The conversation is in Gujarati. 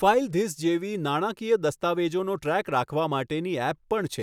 ફાઇલધિસ જેવી નાણાકીય દસ્તાવેજોનો ટ્રૅક રાખવા માટેની ઍપ પણ છે.